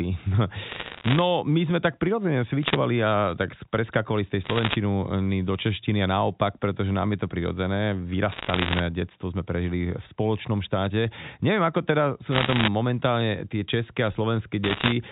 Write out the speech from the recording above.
No, my sme tak prirodzene svičovali a tak preskakovali z tej Slovenčinu do češtiny a naopak, pretože nám je to prirodzené. Vyrastali sme a detstvo sme prežili v spoločnom štáte. Neviem, ako teda sú na tom momentálne tie české a slovenské deti.